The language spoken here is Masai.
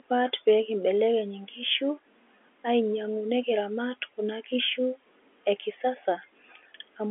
tipat pee kimbelekeny inkishu ainyang'u nekiramat inkishu e kisasa amu